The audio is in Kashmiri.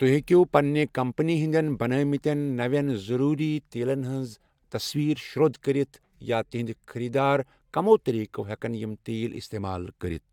تہۍ ہیٚکِو پنٛنہِ كمپنی ہٕندٮ۪ن بنٲوۍمتٮ۪ن نوٮ۪ن ضوٚروٗری تیٖلن ہٕنٛزٕ تصویٖرٕ شرو٘د کٔرِتھ یا تُہٕنٛدِ خریٖدار کمو طریٖقو ہٮ۪کن یم تیٖل استعمال کٔرتھ۔